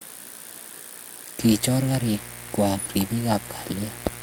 ki chor karik kwak ribiik ab kalyet